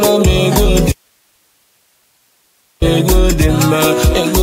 m ego dị ego dị mma ego